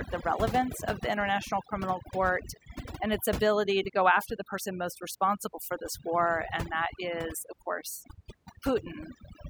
the relevance of the International Criminal Court and its ability to go after the person most responsible for this war, and that is, of course, Putin.